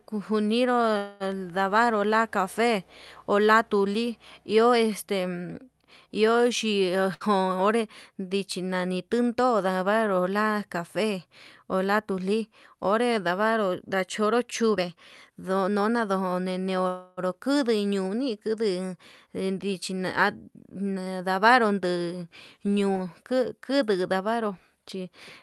tujuniru el ndavaru la'a cafe ho la tuli iho este, iho xhijo onré ndichi nani tindo lavanru la cafe o la toli, onré ndavaru ndachoro chule ndo nona ndio nikudi ñoo ñoni kudii ndichi na'a, nadavaru nduu ñuu kuu ndavaru chi